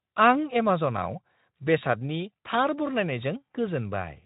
आं एमाजनआव बेसादनि थार बरनायनायजों गोजोनबाय।